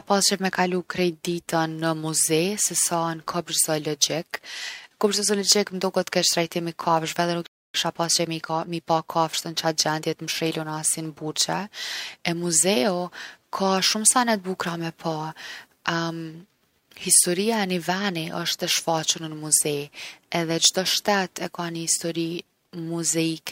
pas qef me kalu krejt ditën në muze se sa në kopsht zoologjik. Kopshti zoologjik m’doket keqtrajtim i kafshëve edhe nuk kisha pas qef m’i ka- m’i pa kafshët n’qat gjendje t’msheluna si n’burgje. E muzeu ka shumë sene t’bukra me pa. historia e ni veni osht e shfaqun n’muze edhe çdo shtet e ka ni histori muzeike